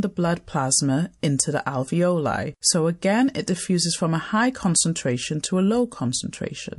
the blood plasma into the alveoli. So again, it diffuses from a high concentration to a low concentration.